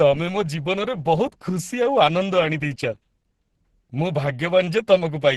ତମେ ମୋ ଜୀବନରେ ବହୁତ ଖୁସି ଆଉ ଆନନ୍ଦ ଆଣିଦେଇଚ । ମୁଁ ଭାଗ୍ୟବାନ ଯେ ତମକୁ ପାଇଚି